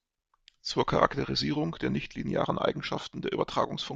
Zur Charakterisierung der nichtlinearen Eigenschaften der Übertragungsfunktion